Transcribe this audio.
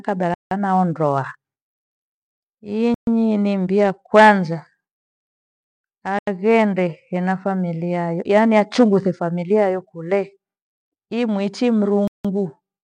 kabla nao ndoa. Inyi nimbia kwanza, aghende hena familia, yaani achunguze familia yukule imuichi mrungu,